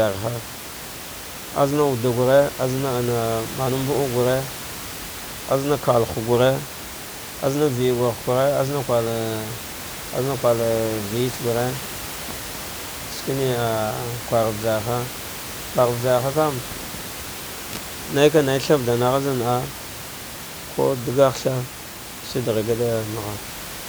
vajarha azna wuɗa gure aznahna mana mbu uk gure azna kallh gure azna vigur hugue azna kware aznaz kware viatsa gure shikine ah kwar vajarh kwar vajarha kam, naika tha vaɗanahja zan naa ku ɗagagh tha, shidagh va ɗa ngha